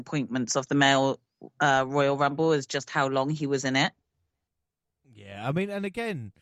disappointments of the male uh, Royal Rumble is just how long he was in it. Yeah, I mean, and again,